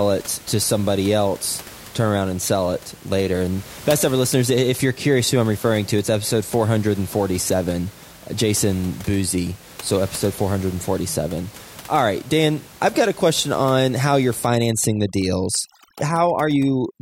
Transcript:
it to somebody else turn around and sell it later and best ever listeners if you're curious who i'm referring to it's episode 447 uh, jason boozy so episode 447 all right dan i've got a question on how you're financing the deals how are you